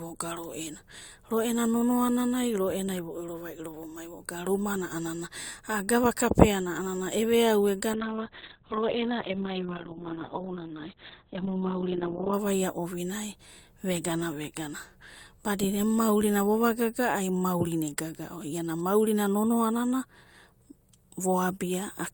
vo ga roera isa mia, ema ve'o, a'a maurina do'ourava. vo ouraro ouraro ana ona sibomu maurina imamunai vova gaga'a, ounanai rene rene munai gemiava raidada a'a maurina, maorana vo ouraro venida iada eda abia unu'unu, aeadi iana maurina ve nonoa gainanai,